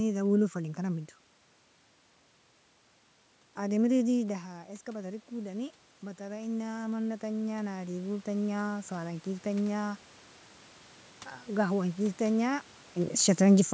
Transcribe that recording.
daowelo faling karamido adamire digda aha iska batarikodani batara ina mana tanja nadigo tanja salanji tanja gahwanjil tanja shataranji